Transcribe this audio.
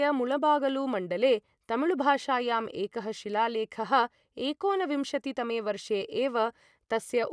मुळबागलु मण्डले तमिळुभाषायां एकः शिलालेखः एकोनविंशति तमे वर्षे एव तस्य